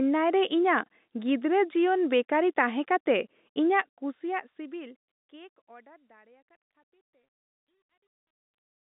ᱪᱮᱱᱱᱟᱭ ᱨᱮ ᱤᱧᱟᱹᱜ ᱜᱤᱫᱽᱨᱟᱹ ᱡᱤᱭᱚᱱ ᱵᱮᱠᱟᱨᱤ ᱛᱟᱦᱮᱸ ᱠᱟᱛᱮ ᱤᱧᱟᱹᱜ ᱠᱩᱥᱤᱭᱟᱜ ᱥᱤᱵᱤᱞ ᱠᱮᱠ ᱚᱨᱰᱟᱨ ᱫᱟᱲᱮᱭᱟᱠᱟᱫ ᱠᱷᱟᱹᱛᱤᱨᱛᱮ ᱤᱧ ᱟᱹᱰᱤᱧ ᱠᱩᱥᱤ ᱟᱠᱟᱱᱟ